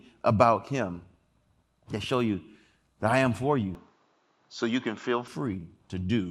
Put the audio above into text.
about him. They show you that I am for you, so you can feel free to do